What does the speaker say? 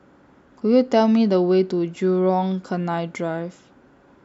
Could YOU Tell Me The Way to Jurong Canal Drive